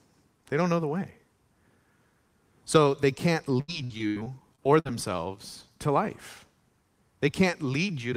They don't know the way. So they can't lead you or themselves to life. They can't lead you